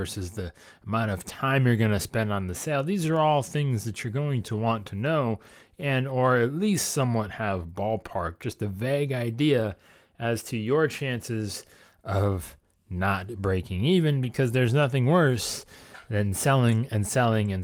versus the amount of time you're going to spend on the sale these are all things that you're going to want to know and or at least somewhat have ballpark just a vague idea as to your chances of not breaking even because there's nothing worse than selling and selling and